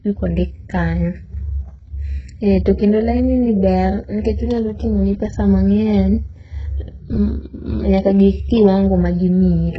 puk ondik kanyo .To kendo laini ber nikech onyalo ting'oni pesa mang'eny nyaka gi kiwango magimiyi to